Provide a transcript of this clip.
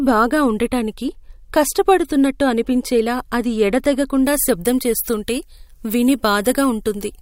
బాగా ఉండటానికి కష్టపడుతున్నట్టు అనిపించేలా అది ఎడతెగకుండా శబ్దం చేస్తూంటే విని బాధగా ఉంటుంది.